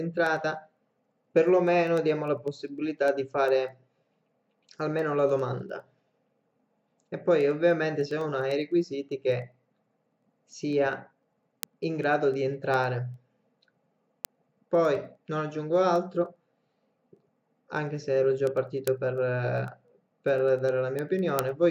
entrata, perlomeno diamo la possibilità di fare almeno la domanda. E poi ovviamente se uno ha i requisiti che sia in grado di entrare. Poi non aggiungo altro, anche se ero già partito per, per dare la mia opinione, voglio